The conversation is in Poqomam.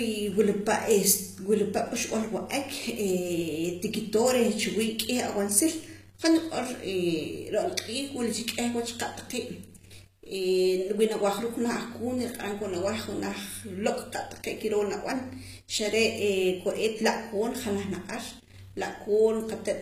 wila pa' k'uxb'al wa'ak ti kitoo' reh chiwii' k'ieh awaansil han niq'or ro'na q'iij wila cha k'ih wach qa' taqee' wi nawaja ruu' janaj ahkuun nriq'aram koon aweh janaj lok' qa' taqee' kiroo nab'an xare' kore'eet la'koon janaj naq ar la'koon qate't